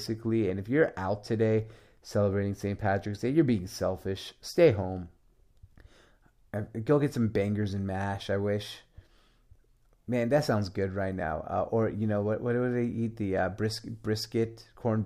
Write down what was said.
basically. And if you're out today celebrating St. Patrick's Day, you're being selfish. Stay home. Uh, go get some bangers and mash. I wish. Man, that sounds good right now. Uh, or you know what? What do they eat? The uh, brisket, corned